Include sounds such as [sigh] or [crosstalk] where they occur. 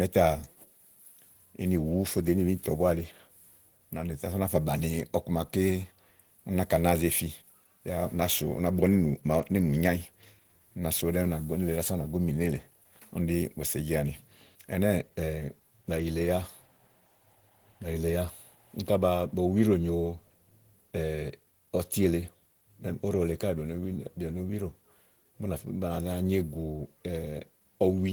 métà ínì wú fò dò ínìwúíìntɔ búá eli màa úni fè ása ú náa fà bàni ɔku màaké úni náka nàáa ze fi yá ú náa sò ú nàá bɔ néènù nyo ányi ú nàá so ɖɛ́ɛ́ unà gó mì ása ú nàá mi nélèe úni ɖí bɔ̀sèje àniɛnɛ́ɛ̀ [hesitation] bàyìlèya bàyìlèya búni ká bo wu íɖò nyo [hesitation] ɔti èle óɖò lèe káèè bìà bo wu íɖò bìà na nyegù ɔwi